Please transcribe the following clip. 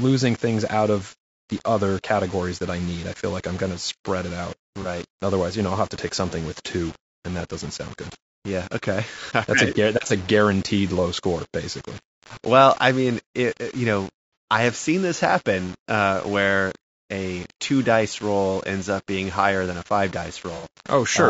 losing things out of the other categories that I need. I feel like I'm going to spread it out. Right. Otherwise, you know, I'll have to take something with two, and that doesn't sound good. Yeah. Okay. All that's right. a that's a guaranteed low score, basically. Well, I mean, it, you know, I have seen this happen uh, where a two dice roll ends up being higher than a five dice roll. Oh, sure,